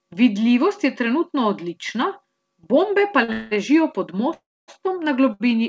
Vidljivost je trenutno odlična, bombe pa ležijo pod mostom na globini